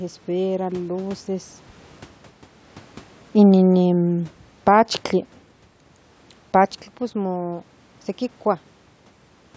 esferas luces nin nin pachkli pues mo se kuika